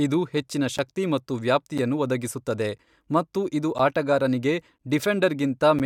ಇದು ಹೆಚ್ಚಿನ ಶಕ್ತಿ ಮತ್ತು ವ್ಯಾಪ್ತಿಯನ್ನು ಒದಗಿಸುತ್ತದೆ, ಮತ್ತು ಇದು ಆಟಗಾರನಿಗೆ ಡಿಫೆಂಡರ್ಗಿಂತ